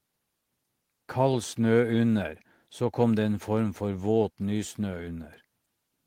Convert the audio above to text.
Kald snø under, så kom det en form for våt nysnø under.